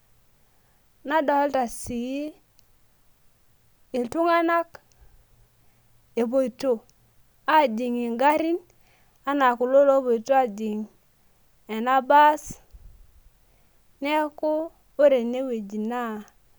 nadolita si iltunganak epoito ajing ingarin, ena kulo lopoito ajing ena bus niaku ore ene weuji na